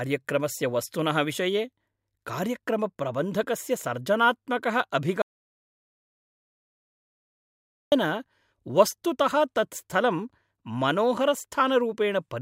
कार्यक्रमस्य वस्तुनः विषये कार्यक्रमप्रबन्धकस्य सर्जनात्मकः अभिगमः येन वस्तुतः तत्स्थलं मनोहरस्थानरूपेण